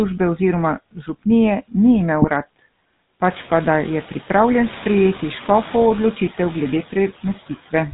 službe oziroma župnije ni imel rad, pač pa da je pripravljen sprejeti škofovo odločitev glede premestitve.